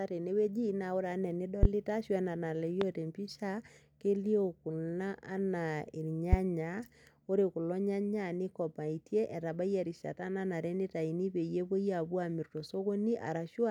tene wueji naa ore enaa enidolita ashu anaa enalio te mpisha , kelio kuna anaa irnyanya, ore kulo nyanya nikomaitie, etabayie erishata nanare peyie itaini pe epuoi amir tosokoni arashu